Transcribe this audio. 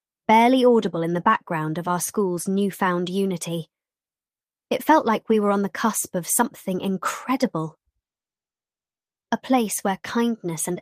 barely audible in the background of our school's newfound unity. It felt like we were on the cusp of something incredible. A place where kindness and